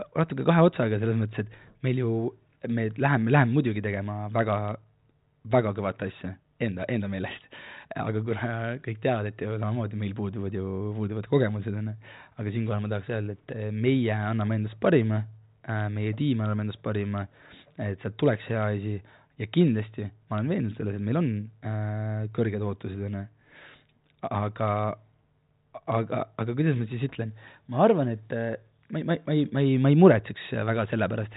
natuke kahe otsaga selles mõttes, et meil ju, me läheme, läheme muidugi tegema väga, väga kõvat asja enda, enda meelest. aga kuna kõik teavad, et ju samamoodi meil puuduvad ju, puuduvad kogemused, on ju. aga siinkohal ma tahaks öelda, et äh, meie anname endast parima Äh, meie tiim annab endast parima, et sealt tuleks hea asi ja kindlasti ma olen veendunud selles, et meil on äh, kõrged ootused, onju. aga, aga, aga kuidas ma siis ütlen, ma arvan, et äh, ma ei, ma ei, ma ei, ma ei, ma ei muretseks väga selle pärast